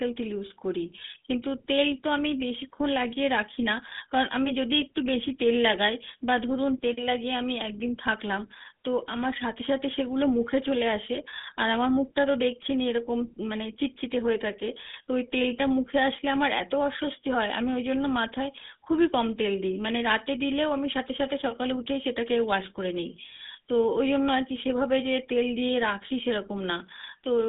তেল ইউজ করি কিন্তু তেল তো আমি বেশিক্ষণ লাগিয়ে রাখি না কারণ আমি যদি একটু বেশি তেল লাগাই বা ধরুন তেল লাগিয়ে আমি একদিন থাকলাম তো আমার সাথে সাথে সেগুলো মুখে চলে আসে আর আমার মুখটা তো দেখছেনই এরকম মানে চিটচিটে হয়ে থাকে তো ওই তেলটা মুখে আসলে আমার এত অস্বস্তি হয় আমি ওই জন্য মাথায় খুবই কম তেল দিই মানে রাতে দিলেও আমি সাথে সাথে সকালে উঠেই সেটাকে ওয়াশ করে নিই তো ওই জন্য আর কি সেভাবে যে তেল দিয়ে রাখি সেরকম না তো